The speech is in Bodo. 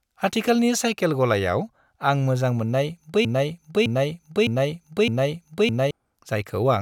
खाथिखालानि साइकेल गलायाव आं मोजां मोन्नाय बै जायखौ